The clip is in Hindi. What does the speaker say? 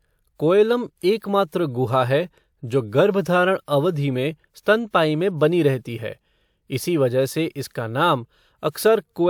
कोऐलम एकमात्र गुहा है जो गर्भधारण अवधि में स्तनपायी में बनी रहती है, इसी वजह से इसका नाम अक्सर